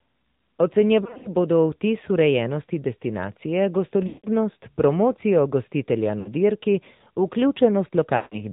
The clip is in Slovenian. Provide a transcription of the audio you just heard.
Ocenjevali bodo vtis urejenosti destinacije, gostoljubnost, promocijo gostitelja dirki, vključenost lokalnih